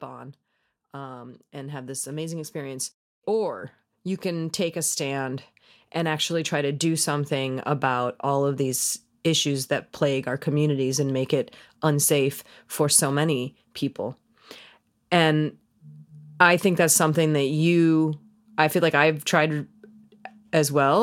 on um, and have this amazing experience. Or you can take a stand and actually try to do something about all of these issues that plague our communities and make it unsafe for so many people. And I think that's something that you, I feel like I've tried as well